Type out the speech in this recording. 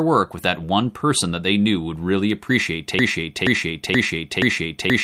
work with that one person that they knew would really appreciate taking